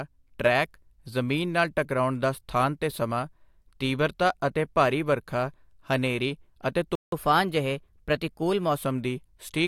track, ਜ਼ਮੀਨ ਨਾਲ ਟਕਰਾਉਣ ਦਾ ਸਥਾਨ ਤੇ ਸਮਾਂ, ਤੀਬਰਤਾ ਅਤੇ ਭਾਰੀ ਵਰਖਾ, ਹਨੇਰੀ ਅਤੇ ਤੂਫਾਨ ਜਿਹੇ ਪ੍ਰਤੀਕੂਲ ਮੌਸਮ ਦੀ ਸਟੀਕ